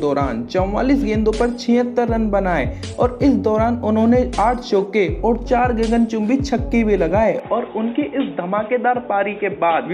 दौरान चौवालीस गेंदों पर छिहत्तर रन बनाए और इस दौरान उन्होंने आठ चौके और चार गगनचुंबी छक्के भी लगाए और उनकी इस धमाकेदार पारी के बाद